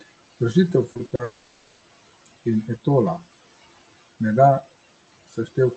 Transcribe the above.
Združitev Frutaroma in Etola ne da seštevka